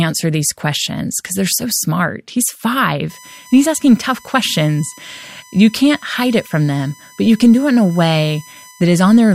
answer these questions because they're so smart. He's five and he's asking tough questions. You can't hide it from them, but you can do it in a way that is on their